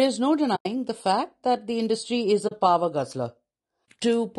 is no denying the fact that the industry is power guzzler to